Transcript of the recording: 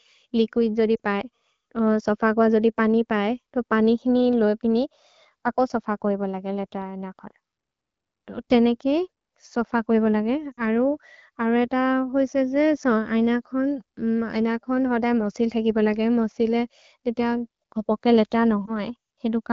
लिकुइद् जोदि पए, सोफक्व जोदि पनि पए, तो पनि एप्नि, अको सोफक्व एबोलगे लेतेर ऐन खोन्। तेने कि, सोफक्व एबोलगे, अरु, अरु एत होइ सेजे, सो ऐन खोन्, ऐन खोन् होद मोसिलो थगि एबोलगे, मोसिलो लेतेर गोपोके लेतेर न होइ, हिदु